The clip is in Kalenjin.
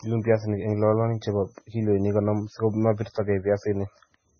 iyum piasinik eng' lolonik che po kiloinik konom si ko mapirtagei piasinik.